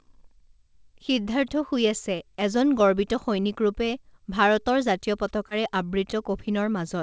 সিদ্ধাৰ্থ শুই আছে এজন গৰ্বিত সৈনিকৰূপে ভাৰতৰ জাতীয় পতাকাৰে আবৃত কফিনৰ মাজত